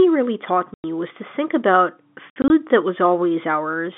really taught me was to think about food that was always ours